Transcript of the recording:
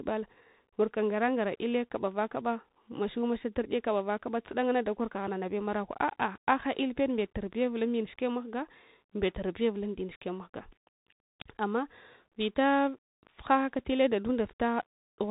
warka ngara ngara ille ka bavakaba mashumasha ur’ye kavaba kaba tsudang ngana ɗakor kagh nanabemaraku a’a agha ill ped mbet tarbiye vulunmin shikeb mahga mbet tarbiye vulun din shikeb mahgra amma vita ghaghaka ille dadunda vlta